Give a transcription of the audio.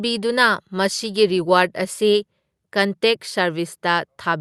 ꯆꯥꯟꯕꯤꯗꯨꯅ ꯃꯁꯤꯒꯤ ꯔꯤꯋꯥꯔꯗ ꯑꯁꯤ ꯀꯟꯇꯦꯛ ꯁꯥꯔꯕꯤꯁꯇ